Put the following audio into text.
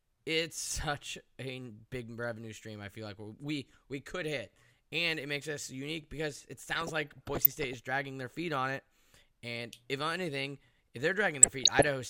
it's such a big revenue stream. I feel like we we could hit, and it makes us unique because it sounds like Boise State is dragging their feet on it. And if anything, if they're dragging their feet, Idaho